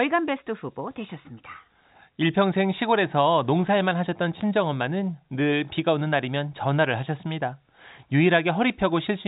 월간 베스트 후보 되셨습니다. 일평생 시골에서 농사일만 하셨던 친정엄마는 늘 비가 오는 날이면 전화를 하셨습니다. 유일하게 허리 펴고 쉴 수